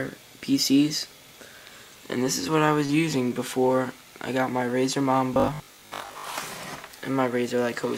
PCs. And this is what I was using before I got my Razer Mamba and my Razer Lycosa.